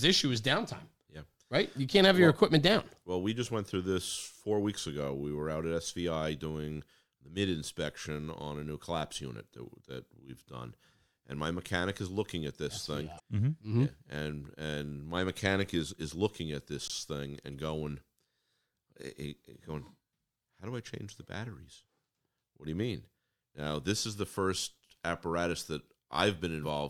issue is downtime. Yeah. Right? You can't have well, your equipment down. Well, we just went through this four weeks ago. We were out at SVI doing the mid inspection on a new collapse unit that, that we've done. And my mechanic is looking at this SVI. thing. Mm-hmm. mm-hmm. And and my mechanic is is looking at this thing and going, going, how do I change the batteries? What do you mean? Now this is the first apparatus that I've been involved